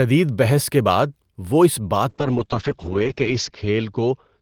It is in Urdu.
شدید بحث کے بعد، وہ اس بات پر متفق ہوئے کہ اس کھیل کو